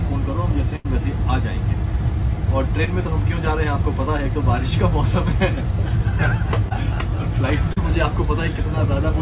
phone करो हम जैसे हम वैसे आ जाएंगे और ट्रेन में तो हम क्यों जा रहे हैं आपको पता है तो बारिश का मौसम है और फ्लाइट से मुझे आपको पता है कितना ज़्यादा